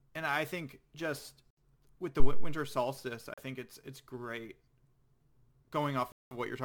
and I think just with the winter solstice, I think it's it's great. Going off of what you're